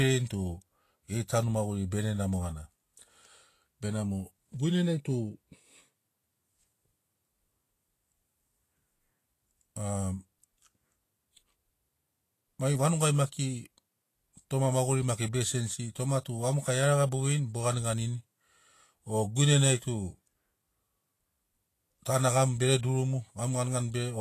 veirini tu geri tanu maguriri be gene namo gana. Benamo guinenai tu am mai vanugai maki toma maguri maki be senisi toma tu vamoka iaraga bo veini bo ganiganini o guinenai tu tana gamu bere durumu gamu ganigani bere o